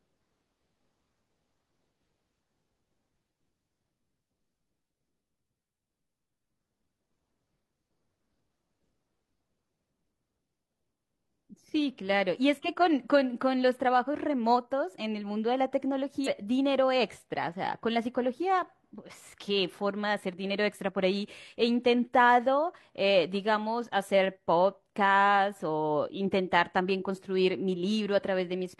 Sí, claro. Y es que con, con, con los trabajos remotos en el mundo de la tecnología dinero extra. O sea, con la psicología, pues qué forma de hacer dinero extra por ahí. He intentado, eh, digamos, hacer podcasts o intentar también construir mi libro a través de mi